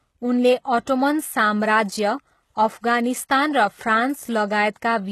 उनले अटोमन साम्राज्य, अफगानिस्तान र फ्रान्स लगायतका